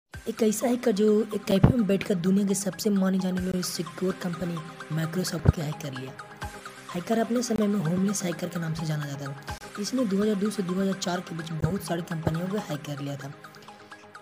एक ऐसा हैकर जो एक कैफे में बैठकर दुनिया के सबसे माने जाने वाली सिक्योर कंपनी माइक्रोसॉफ्ट के हैकर लिया हैकर अपने समय में होमलेस हैकर के नाम से जाना जाता था इसने 2002 से 2004 के बीच बहुत सारी कंपनियों को हैक कर लिया था